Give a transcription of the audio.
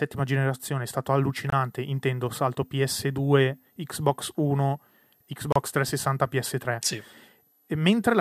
settima generazione è stato allucinante, intendo salto PS2, Xbox 1, Xbox 360, PS3. Sì. E mentre la